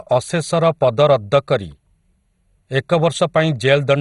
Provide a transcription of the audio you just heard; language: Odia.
ଅଶେଶର ପଦ ରଦ୍ଦ କରି, ଏକବର୍ଷ ପାଇଁ ଜେଲଦଣ୍ଡ